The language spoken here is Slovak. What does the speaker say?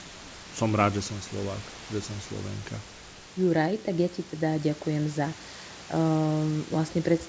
som rád, že som Slovák, že som Slovenka. Juraj, tak ja ti teda ďakujem za um, vlastne predstavenie